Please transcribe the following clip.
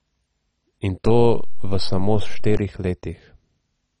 In to v samo štirih letih.